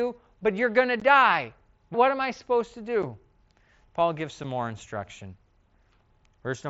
but you're going to die. What am I supposed to do? Paul gives some more instruction. Verse